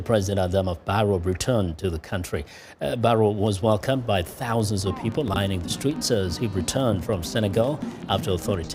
President Adama Barrow returned to the country. Uh, Barrow was welcomed by thousands of people lining the streets as he returned from Senegal after authoritarian